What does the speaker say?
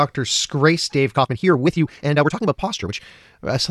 Dr. Scrace Dave Kaufman here with you. And uh, we're talking about posture, which uh,